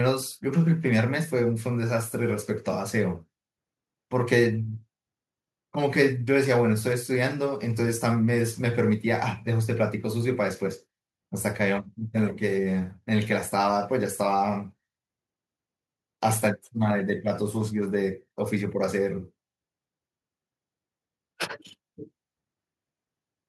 primeros, yo creo que el primer mes fue un, fue un desastre respecto a aseo, porque como que yo decía, bueno, estoy estudiando, entonces también me, me permitía, ah, dejo este platico sucio para después. Hasta que en el que, en el que la estaba, pues ya estaba hasta encima de, de platos sucios de oficio por hacer.